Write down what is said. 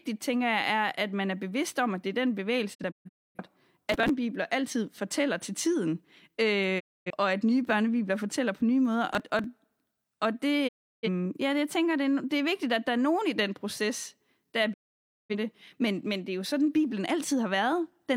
tænker jeg, er, at man er bevidst om, at det er den bevægelse, der bliver gjort, at børnebibler altid fortæller til tiden, øh, og at nye børnebibler fortæller på nye måder, og, og og det, øh, ja, det, jeg tænker, det er, det er vigtigt, at der er nogen i den proces, der er det. Men, men det er jo sådan, Bibelen altid har været. Den